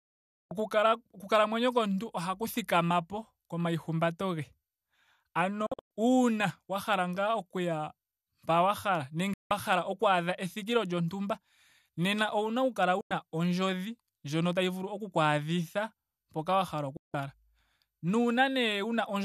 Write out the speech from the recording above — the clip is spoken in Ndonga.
Oku- oku kalamwenyo komuntu ohaku thikamapo komaihumbato ge. Ano uuna wa hala ngaa okuya mpa wa hala nenge wa hala okwaadha ethikilo lyontumba nena owuna oku kala wuna ondjodhi ndjono tayi vulu oku ku adhitha mpoka wa hala oku kala. Nuuna nee wuna